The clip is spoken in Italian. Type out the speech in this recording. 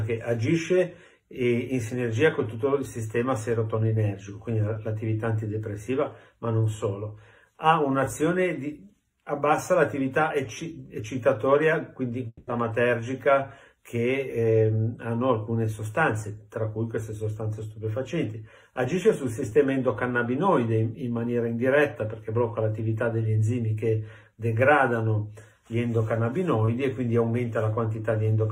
perché agisce in sinergia con tutto il sistema serotoninergico, quindi l'attività antidepressiva, ma non solo. Ha un'azione di abbassa l'attività eccitatoria, quindi glutamatergica, che eh, hanno alcune sostanze, tra cui queste sostanze stupefacenti agisce sul sistema endocannabinoide in maniera indiretta perché blocca l'attività degli enzimi che degradano gli endocannabinoidi e quindi aumenta la quantità di